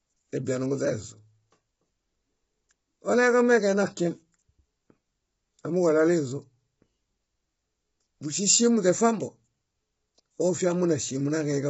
Debianuġudiaezu. Oleġomeġẽ nakiẽl; amooġo aɭale zó. Búŝiŝimuźe fambo, ofia mónaŝimu